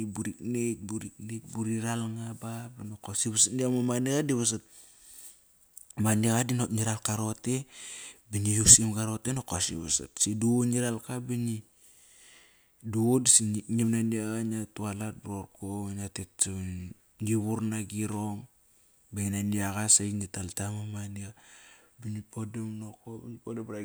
buri nekt, buri nekt, buri ral nga ba boqosi vasat niak ama maniqa da vasat. Maniqa da nokop ngi ralka roqote ba ngi yusim ga roqote nokosaqi vasat. Si duququ ngi ralka ba ngi. Duququ dasi ngit nom nani aqa ngia tualat ba rorko ngi vur nagirong ba naniaqa.